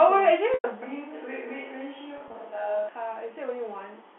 oh wait wait actually the wind wind wind wind shield of the car is it only one